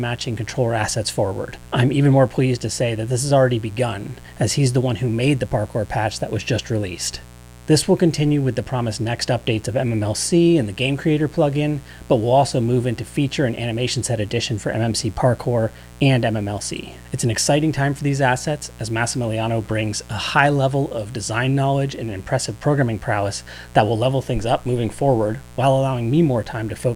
matching controller assets forward. I'm even more pleased to say that this has already begun, as he's the one who made the parkour patch that was just released. This will continue with the promised next updates of MMLC and the Game Creator plugin, but we'll also move into feature and animation set addition for MMC Parkour and MMLC. It's an exciting time for these assets as Massimiliano brings a high level of design knowledge and impressive programming prowess that will level things up moving forward while allowing me more time to focus